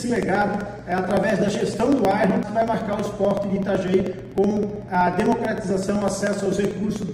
legado é, através da gestão do Iron, que vai marcar o esporte de Itajaí com a democratização, acesso aos recursos